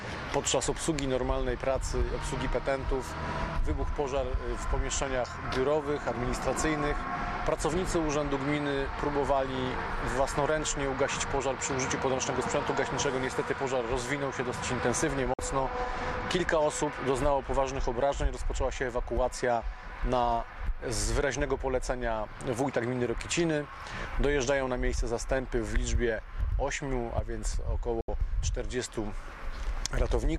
Podczas obsługi normalnej pracy, obsługi petentów, wybuchł pożar e, w pomieszczeniach biurowych, administracyjnych. Pracownicy Urzędu Gminy próbowali własnoręcznie ugasić pożar przy użyciu podręcznego sprzętu gaśniczego. Niestety pożar rozwinął się dosyć intensywnie, mocno. Kilka osób doznało poważnych obrażeń. Rozpoczęła się ewakuacja na z wyraźnego polecenia wójta gminy Rokiciny. Dojeżdżają na miejsce zastępy w liczbie 8, a więc około 40 ratowników.